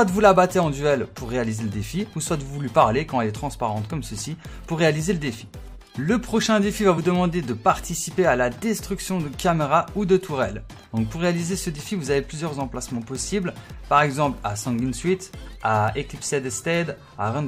vous la battez en duel pour réaliser le défi, ou soit vous lui parlez quand elle est transparente comme ceci pour réaliser le défi. Le prochain défi va vous demander de participer à la destruction de caméras ou de tourelles. Donc pour réaliser ce défi, vous avez plusieurs emplacements possibles, par exemple à Sanguine Suite, à Eclipse Estate, à